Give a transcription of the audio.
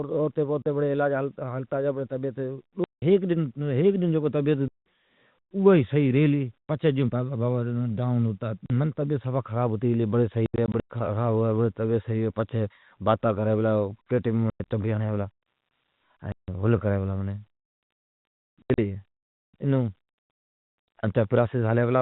ریلا ھلتا ریلا۔ او ھیک ڈن بابی جی صحیح ھتی پچھی یکی ڈائون ھتی گلی۔ گھڑی صحیھ ھوی گھڑی خراب ھوی، کی ٹیم منین چگیا ھڑین پلا کی ٹیم بڑی باتا کری پلا کی ٹیم بڑی منین ھل کری پلا۔ بیلی پچھی امچا سجا پراسیس ھلی پلا۔